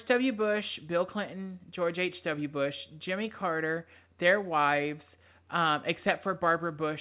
W. Bush, Bill Clinton, George H.W. Bush, Jimmy Carter, their wives, um, except for Barbara Bush,